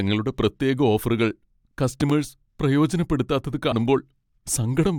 ഞങ്ങളുടെ പ്രത്യേക ഓഫറുകൾ കസ്റ്റമേഴ്സ് പ്രയോജനപ്പെടുത്താത് കാണുമ്പോൾ സങ്കടം